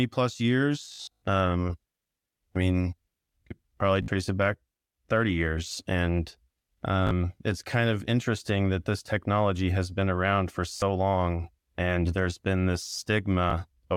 plus years. Um, I mean, probably trace it back 30 years. And um, it's kind of interesting that this technology has been around for so long and there's been this stigma